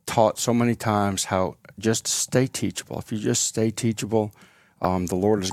taught so many times how just stay teachable. If you just stay teachable, um, the Lord is